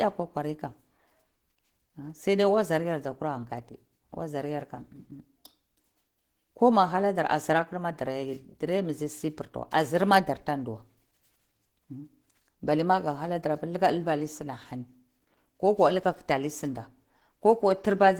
kogori kam, saide wazarna zakura a kati, wazarya kam ko ku hanadar azine ma tarteta bon si pirtuwa ka tibar dar ti duwa, balloma kaga hanada lika dolbane sahani ko lika katunai sunadaa kogo tirbayi